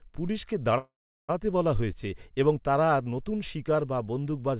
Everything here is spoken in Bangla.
পুলিশকে দাঁড়াতে বলা হয়েছে এবং তারা আর নতুন শিকার বা বন্দুকবাজদের